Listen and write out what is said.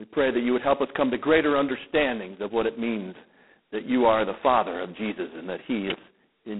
pray that you would help us come to greater understandings of what it means that you are the Father of Jesus and that He is in